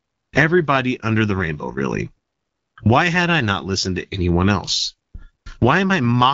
Everybody under the rainbow, really. Why had I not listened to anyone else? Why am I mocking